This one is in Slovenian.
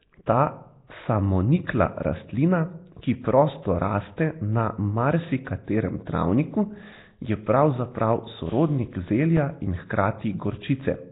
Ta samonikla rastlina, ki prosto raste na marsikaterem travniku, je pravzaprav sorodnik zelja in hkrati gorčice.